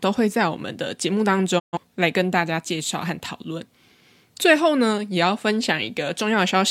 都会在我们的节目当中来跟大家介绍和讨论。最后呢，也要分享一个重要的消